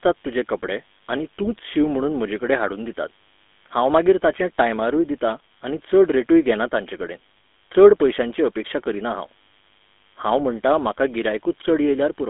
तुजे कपडे आनी तूंच शींव म्हूण म्हजेकडेन हाडून दितात. हांव मागीर तांचे टायमारूय दितां आनी चड रेटूय घेना तांचेकडेन, चड पयश्यांची अपेक्षा करिना हांव. हांव म्हणटा म्हाका गिरायकूच चड येयल्यार पुरो